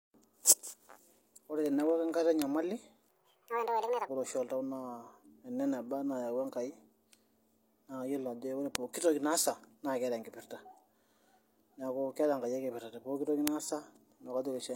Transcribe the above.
Ore teneeku ake enkata enyamali naa ore entoki oleng naitagol oshi oltau naa ene neba naayawua Enkai naa kayiolo ajo ore poki toki naasa naa keeta enkipirrta neeku keeta Enkai enkipirrta te poki toki naasa neeku kajoki oshiake